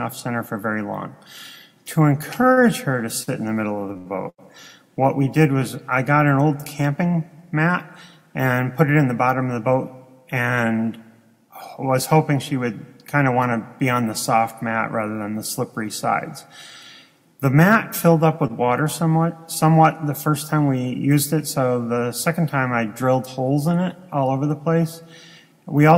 off center for very long to encourage her to sit in the middle of the boat. What we did was I got an old camping mat and put it in the bottom of the boat and was hoping she would kind of want to be on the soft mat rather than the slippery sides. The mat filled up with water somewhat, somewhat the first time we used it, so the second time I drilled holes in it all over the place. We